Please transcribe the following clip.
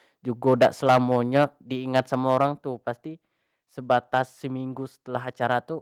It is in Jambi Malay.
jugo dak selamo nyo di ingat samo orang tu pasti sebatas seminggu setelah acara tu